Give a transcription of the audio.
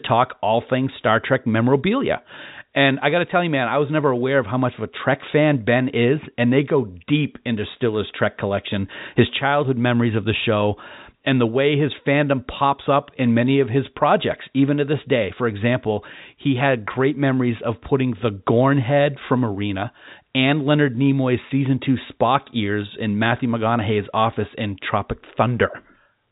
talk all things Star Trek memorabilia. And I got to tell you, man, I was never aware of how much of a Trek fan Ben is, and they go deep into Stiller's Trek collection, his childhood memories of the show, and the way his fandom pops up in many of his projects, even to this day. For example, he had great memories of putting the Gorn head from Arena and Leonard Nimoy's season two Spock ears in Matthew McConaughey's office in Tropic Thunder.